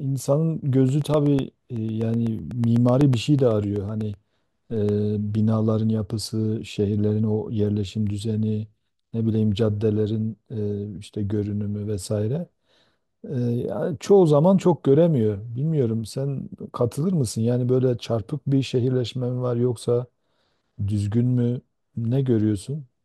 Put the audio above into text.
insanın gözü tabii e, yani mimari bir şey de arıyor. Hani e, binaların yapısı, şehirlerin o yerleşim düzeni, ne bileyim caddelerin e, işte görünümü vesaire. E, yani çoğu zaman çok göremiyor. Bilmiyorum sen katılır mısın? Yani böyle çarpık bir şehirleşme mi var yoksa düzgün mü? Ne görüyorsun?